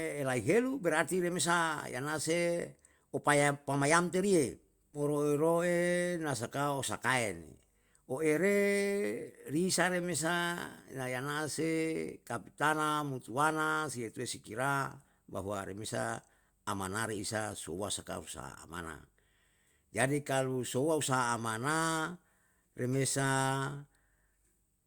laihelu berarti re mesa yanase opama pamayam teriye, oroe rooe na sakao sakae ni, oere rinsa me resa na yanase kapitana mutuanasie tue si kira bahwa remesa amare isa souwa sakau sa amana. Jadi kaluouwa usaha amana, re mesa